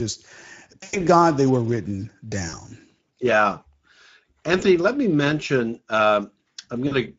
just God they were written down. Yeah, Anthony, let me mention. Uh, I'm going to